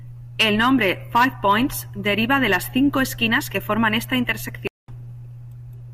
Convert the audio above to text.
El nombre "Five Points" deriva de las cinco esquinas que forman esta intersección.